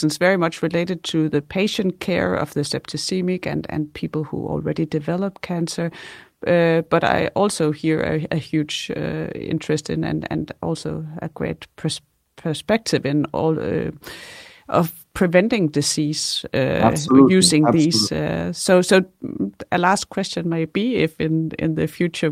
very much related to the patient care of the septicemic and, and people who already develop cancer. Uh, but I also hear a, a huge uh, interest in and, and also a great pers perspective in all uh, of preventing disease using uh, absolutely. these. Uh, so, so a last question might be if in in the future